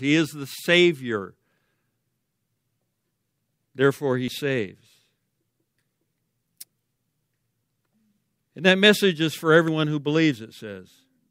He is the Savior. Therefore, he saves. And that message is for everyone who believes, it says,